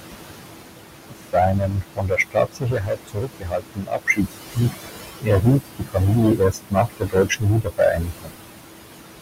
Seinen von der Staatssicherheit zurückgehaltenen Abschiedsbrief erhielt die Familie erst nach der deutschen Wiedervereinigung.